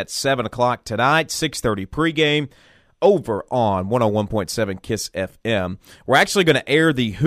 7 o'clock tonight, 6.30 pregame over on 101.7 Kiss FM. We're actually going to air the